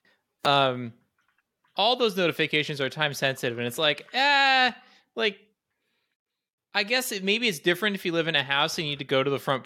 Um, all those notifications are time sensitive, and it's like ah, eh, like I guess it maybe it's different if you live in a house and you need to go to the front